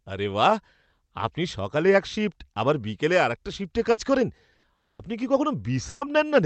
আরে বাহ্! আপনি সকালে এক শিফ্ট আবার বিকেলে আরেকটা শিফ্ট কাজ করেন! আপনি কি কখনও বিশ্রামও নেন না